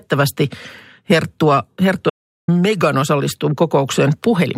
tiettävästi Herttua, Herttuatar Megan osallistuu kokoukseen puhelimitse